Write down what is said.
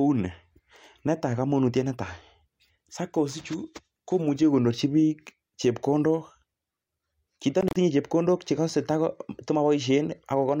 nyi kotoreti